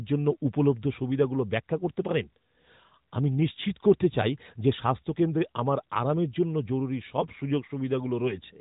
জন্য উপলব্ধ সুবিধাগুলো ব্যাখ্যা করতে পারেন? আমি নিশ্চিত করতে চাই যে স্বাস্থ্য কেন্দ্রে আমার আরামের জন্য জরুরি সব সুযোগ সুবিধাগুলো রয়েছে।